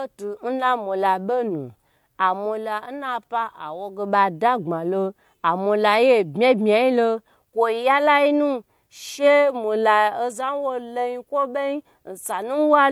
botu n na mula bonu amula nnapa awoge bagbmalo mula ye bmi bmi yelo she mula oza wolo yi kwo boyi sanu